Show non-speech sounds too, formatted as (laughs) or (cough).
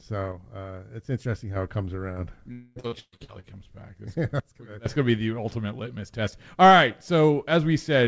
So uh, it's interesting how it comes around. Yeah, till Joe Kelly comes back. That's, (laughs) yeah, that's, gonna, that's gonna be the ultimate litmus test. All right. So as we said